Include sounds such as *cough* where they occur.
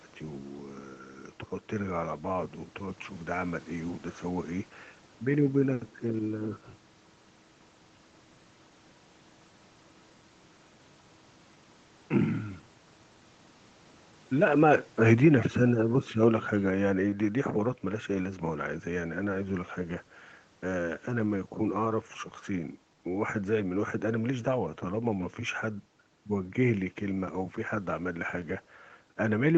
وتقعد ترغي على بعض وتقعد تشوف ده عمل ايه وده سوى ايه بيني وبينك ال... *clears throat* لا ما هدينا في سنة بص هقول لك حاجة يعني دي, دي حوارات ملهاش أي لازمة ولا عايزة يعني أنا عايز أقول لك حاجة آه، انا ما يكون اعرف شخصين واحد زي من واحد انا ماليش دعوه طالما ما فيش حد وجه لي كلمه او في حد عمل لي حاجه انا مالي